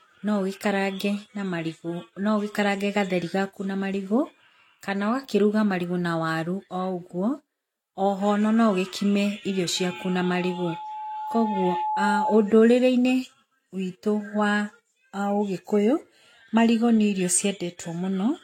no ũgĩkarange na gatheri gaku na marigũ, kana ũgakĩruga marigo na waru oũguo, o ho noũgĩkime irio ciaku na marigũ. Koguo, ũndũrĩre-inĩ witũ wa ũgĩkũyũ marigũ nĩ irio ciendetwo mũno